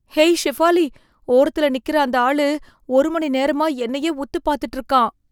ஹே ஷெஃபாலி! ஓரத்துல நிக்கிற அந்த ஆளு, ஒரு மணி நேரமா என்னையே உத்து பார்த்துட்டு இருக்கான்.